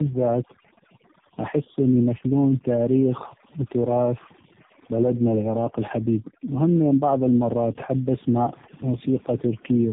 بالذات احسم يمثلون تاريخ وتراث بلدنا العراق الحبيب ، وهمين بعض المرات احب اسمع موسيقى تركيي